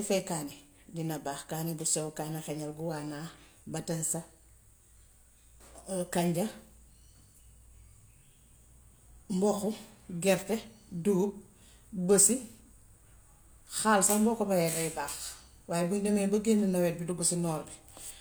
defee kaani dina baax; kaani bu sew, kaani xeeñal, guwaanaa, batañsa, mboqu, gerte, dugub, bësi, xaal sax boo ko bayee day baax. Waaye buñ demee ba génn nawet bi duggu si noor bi,